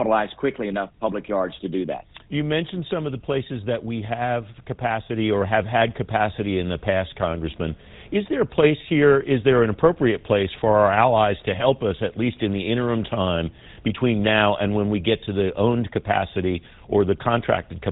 capitalize quickly enough public yards to do that. You mentioned some of the places that we have capacity or have had capacity in the past, Congressman. Is there a place here, is there an appropriate place for our allies to help us, at least in the interim time between now and when we get to the owned capacity or the contracted